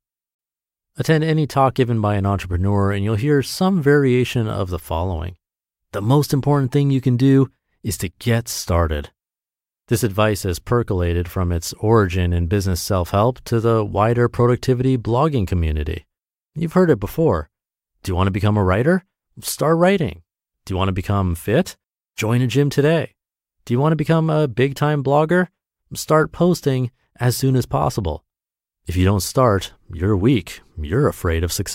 Attend any talk given by an entrepreneur, and you'll hear some variation of the following the most important thing you can do is to get started. This advice has percolated from its origin in business self help to the wider productivity blogging community. You've heard it before. Do you want to become a writer? Start writing. Do you want to become fit? Join a gym today. Do you want to become a big time blogger? Start posting as soon as possible. If you don't start, you're weak. You're afraid of